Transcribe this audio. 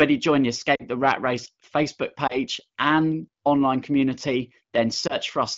already joined the Escape the Rat Race Facebook page and online community, then search for us